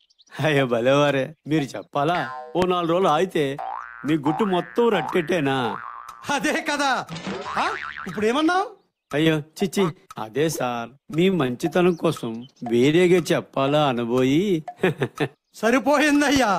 అయ్యో భలేవారే మీరు చెప్పాలా ఓ నాలుగు రోజులు ఆగితే మీ గుట్టు మొత్తం రట్టెట్టేనా అదే కదా ఇప్పుడు ఏమన్నావు అయ్యో చిచ్చి అదే సార్ మీ మంచితనం కోసం వేరేగా చెప్పాలా అనబోయి సరిపోయిందయ్యా